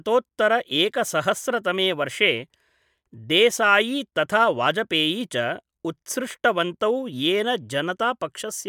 एकसहस्र तमे वर्षे, देसायी तथा वाजपेयी च उत्सृष्टवन्तौ, येन जनता पक्षस्य